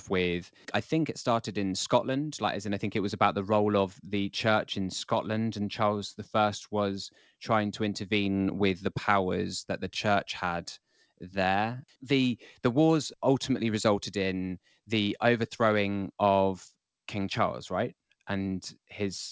with, I think it started in Scotland, like as in I think it was about the role of the church in Scotland, and Charles I was trying to intervene with the powers that the church had there. The the wars ultimately resulted in the overthrowing of King Charles, right? and his